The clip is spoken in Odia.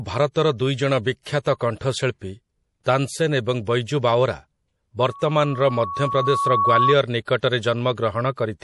ଭାରତର ଦୁଇଜଣ ବିଖ୍ୟାତ କଣ୍ଠଶିଳ୍ପୀ, ତାନ୍‌ସେନ୍‌ ଏବଂ ବୈଜୁ ବାୱରା, ବର୍ତ୍ତମାନର ମଧ୍ୟପ୍ରଦେଶର ଗ୍ୱାଲିୟର ନିକଟରେ ଜନ୍ମଗ୍ରହଣ କରିଥିଲେ